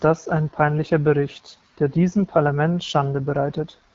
das ein peinlicher Bericht, der diesem Parlament Schande bereitet!